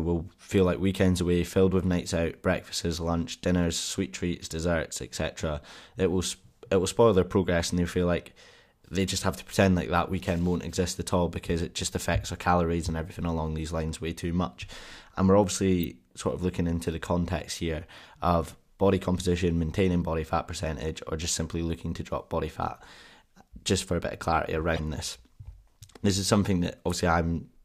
will feel like weekends away filled with nights out, breakfasts, lunch, dinners, sweet treats, desserts, etc. It will it will spoil their progress, and they feel like they just have to pretend like that weekend won't exist at all because it just affects our calories and everything along these lines way too much. And we're obviously sort of looking into the context here of body composition, maintaining body fat percentage, or just simply looking to drop body fat, just for a bit of clarity around this. This is something that obviously I'm